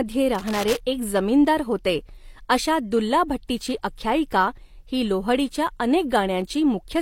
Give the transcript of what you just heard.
राहणारे एक जमीनदार होते अशा दुल्ला भट्टीची आख्यायिका ही लोहडीच्या अनेक गाण्यांची मुख्य